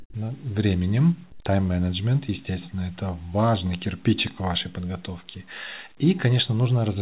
временем, Тайм-менеджмент, естественно, это важный кирпичик вашей подготовки. И, конечно, нужно